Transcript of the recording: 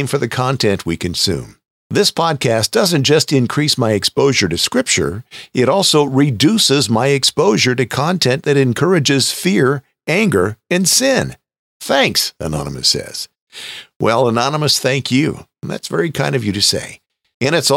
for the content we consume. This podcast doesn't just increase my exposure to scripture, it also reduces my exposure to content that encourages fear, anger, and sin. Thanks, Anonymous says. Well, Anonymous, thank you. That's very kind of you to say. And it's